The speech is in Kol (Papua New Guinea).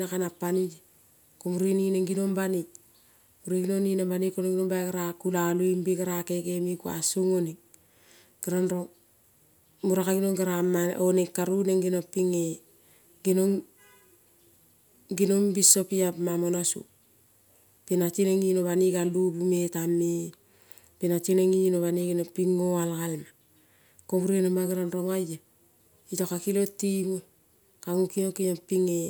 banei kulaloimbe gera kekeme kuang song oneng gerang rong mura kae ginong gerama oneng karou neng geniong pinge ginong, ginong binso pia mamona song pina tineng ngeno banoi galovi me tang me pina tineng ngeno banoi geniong ping ngoal gal ma. Ko mure nema geriong rong oia iota ka kilong te ngoa kiong keaongpinge